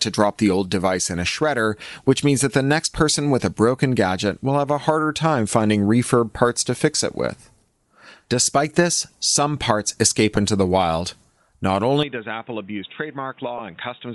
to drop the old device in a shredder, which means that the next person with a broken gadget will have a harder time finding refurb parts to fix it with. Despite this, some parts escape into the wild. Not only does Apple abuse trademark law and customs